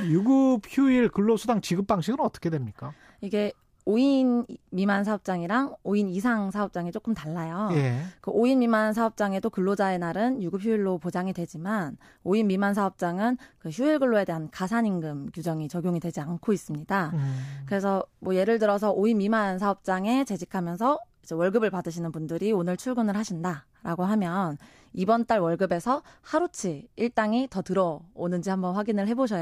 유급 휴일 근로 수당 지급 방식은 어떻게 됩니까? 이게 5인 미만 사업장이랑 5인 이상 사업장이 조금 달라요. 예. 그 5인 미만 사업장에도 근로자의 날은 유급 휴일로 보장이 되지만 5인 미만 사업장은 그 휴일 근로에 대한 가산임금 규정이 적용이 되지 않고 있습니다. 음. 그래서 뭐 예를 들어서 5인 미만 사업장에 재직하면서 이제 월급을 받으시는 분들이 오늘 출근을 하신다라고 하면 이번 달 월급에서 하루치 일당이 더 들어오는지 한번 확인을 해보셔야